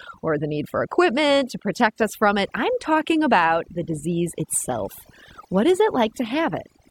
or the need for equipment to protect us from it. I'm talking about the disease itself. What is it like to have it?